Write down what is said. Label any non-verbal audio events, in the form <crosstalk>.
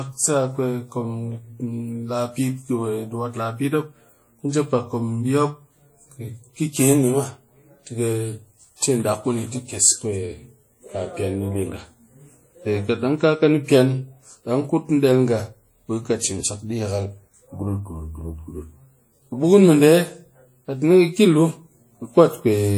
pak se <hesitation> kom lapit. <unintelligible> jep pak mbi kop bi ki ken pak chin dak kuni ɓe kɨ es <hesitation> kapiyan ni nga. pe katdang kaa ni pa'ani dang kuut ni del nga be ka kat shemshak dɨ di yal gur-gur kibukun m? Nde kat. ni ki ki luu ka kat